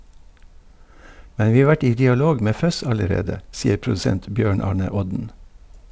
Men vi har vært i dialog med Fuzz allerede, sier produsent Bjørn Arne Odden.